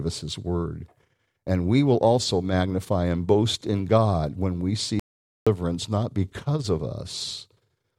us his word. And we will also magnify and boast in God when we see deliverance, not because of us,